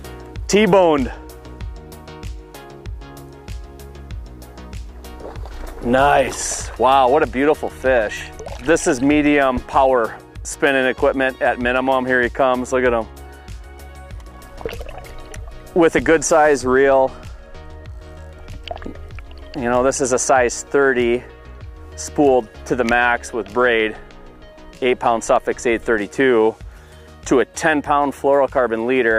T-boned. Nice. Wow, what a beautiful fish. This is medium power spinning equipment at minimum. Here he comes, look at him. With a good size reel. You know, this is a size 30 spooled to the max with braid, eight pound suffix 832 to a 10 pound fluorocarbon leader